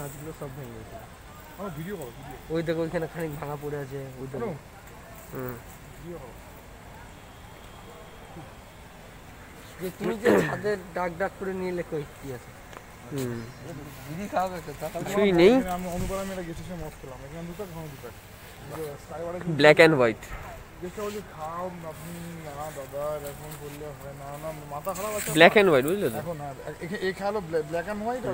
কাঁচগুলো সব ভেঙে গেছিল আমার ভিডিও করো ওই দেখো ওইখানে খানিক ভাঙা পড়ে আছে ওই দেখো হুম যে তুমি যে ছাদের ডাক ডাক করে নিয়ে লেখো কি আছে কিছুই নেই black and white black and white বুঝলে তো এখন হ্যাঁ, আর এখানে ব্ল্যাক এন্ড হোয়াইট আর